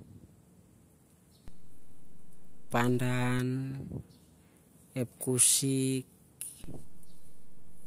ep andan, ep kusik,